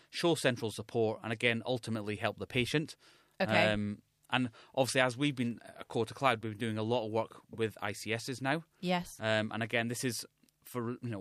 show central support, and again, ultimately help the patient. Okay. Um, and obviously, as we've been at Core to Cloud, we've been doing a lot of work with ICSs now. Yes. Um, and again, this is for you know